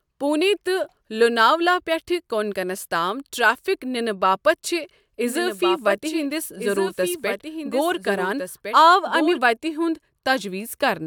پوٗنے تہٕ لوناولا پٮ۪ٹھٕ کونکنَس تام ٹریفک نِنہٕ باپتھ چھِ اضٲفی وتہِ ہٕنٛدِس ضروٗرتس پٮ۪ٹھ غور کران آو امہِ وتہِ ہنٛد تجویز كرنہٕ۔